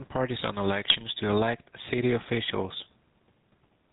non-partisan elections to elect city officials.